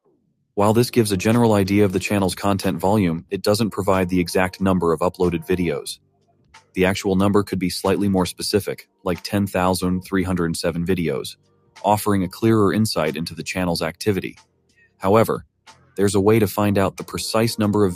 While this gives a general idea of the channel's content volume, it doesn't provide the exact number of uploaded videos. The actual number could be slightly more specific, like 10,307 videos, offering a clearer insight into the channel's activity. However, there's a way to find out the precise number of